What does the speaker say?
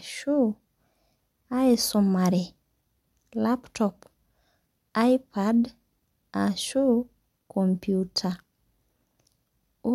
arashu aisumare laptop, ipad ashu  computer.